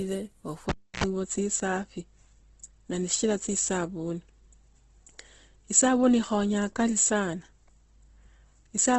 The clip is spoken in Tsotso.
ufware tsinguvo tsisafi na ni shichira tsa e savuni ,e savuni ikhonyaa akali sana. E